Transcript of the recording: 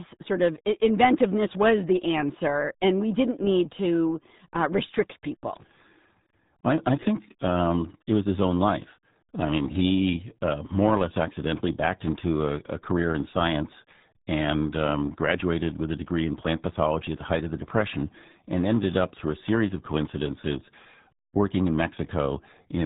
sort of inventiveness was the answer, and we didn't need to uh, restrict people. I, I think um, it was his own life. I mean, he uh, more or less accidentally backed into a, a career in science and um, graduated with a degree in plant pathology at the height of the Depression and ended up through a series of coincidences working in Mexico in